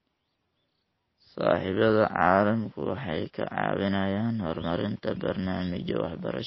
Saaxiibada caalamku waxay ka caawinayaan horumarinta barnaamijyo waxbarasho